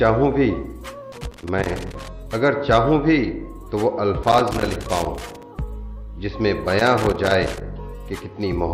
चाहूँ भी मैं अगर चाहूँ भी तो वो अल्फाज न लिख पाऊँ जिसमें बयां हो जाए कि कितनी